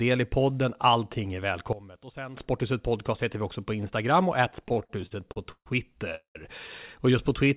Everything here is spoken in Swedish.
del i podden. Allting är välkommet. Och sen Sporthuset Podcast heter vi också på Instagram och at Sporthuset på Twitter. Och just på Twitter